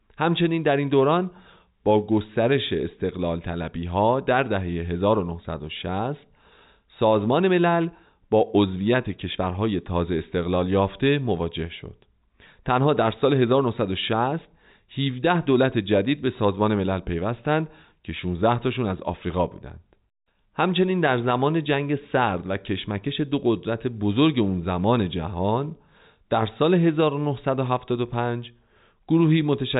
همچنین در این دوران با گسترش استقلال طلبی ها در دهه 1960 سازمان ملل با عضویت کشورهای تازه استقلال یافته مواجه شد تنها در سال 1960 17 دولت جدید به سازمان ملل پیوستند که 16 تاشون از آفریقا بودند. همچنین در زمان جنگ سرد و کشمکش دو قدرت بزرگ اون زمان جهان در سال 1975 گروهی متشکل